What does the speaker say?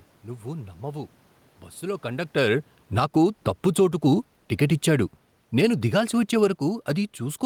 నువ్వు నమ్మవు! బస్సులో కండక్టర్ నాకు తప్పు చోటుకు టికెట్ ఇచ్చాడు, నేను దిగాల్సి వచ్చే వరకు అది చూసుకోలేదు!